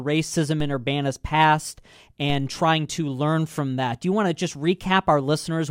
racism in Urbana's past and trying to learn from that. Do you want to just recap our listeners